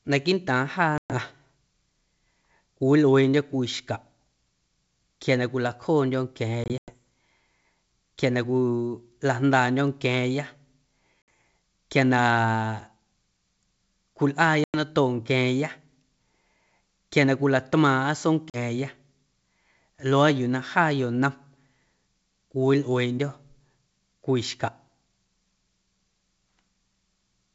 Naquiiꞌntaaⁿ jaa nnꞌaⁿ cwiwilꞌueeꞌndyo̱ cwii xcaꞌ quia na cwilacjoondyo̱ nquia̱a̱ⁿya, quia na cwiꞌuu lajndaaꞌndyo̱ nquia̱a̱ⁿya, quia na cwilꞌaaya natooꞌ nquia̱a̱ⁿya, quia na cwilatꞌmaaⁿꞌa soonquia̱a̱ⁿya luaaꞌ yuu na jaa yonom cwiwilꞌueeꞌndyo̱ cwii xcaꞌ.